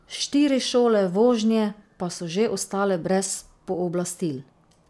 Štiri šole vožnje pa so že ostale brez pooblastil.